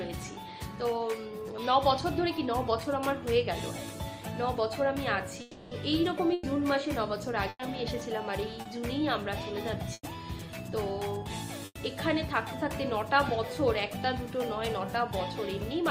রয়েছি তো ন বছর ধরে কি ন বছর আমার হয়ে গেল ন বছর আমি আছি এই রকমই জুন মাসে ন বছর আগে আমি এসেছিলাম আর এই জুনেই আমরা চলে যাচ্ছি তো এখানে থাকতে থাকতে নটা বছর একটা দুটো নয় নটা বছর এমনি